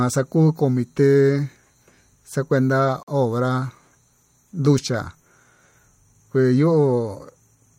maxakuu comité, xa kuenta obra nducha kuen yo'o